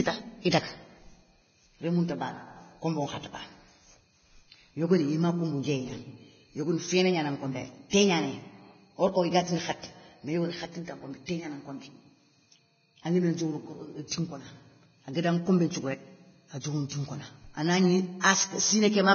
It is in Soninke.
idaga, rémou nta bana, kombo nkha nta bana. Yogoni ima kombou nduéyé gnani, yogoni féné gnana nkompé té gnanéy, or ko igatini khati, mé yogoni khati nta kombé tégnana nkombé. Alémé diowono gor dinkona, agada nkombé sougou rek, adiowono dinkona anagni ass siné ké ma